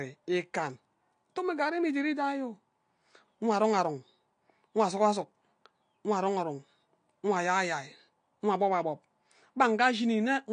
ikan odom mme ngarri amie idiri idai yo nkwa arong arong nkwa zuk azuk nkwa arong arong nkwa ayai ayai nkwa akpob akpob gba nke ashini nne